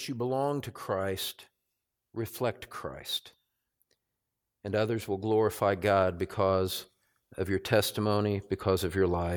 you belong to Christ, reflect Christ. And others will glorify God because of your testimony, because of your life.